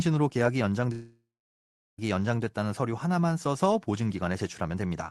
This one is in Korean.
갱신으로 계약이 연장되는 계약이 연장됐다는 서류 하나만 써서 보증기관에 제출하면 됩니다.